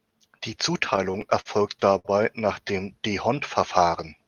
Die Zuteilung erfolgt dabei nach dem D’Hondt-Verfahren.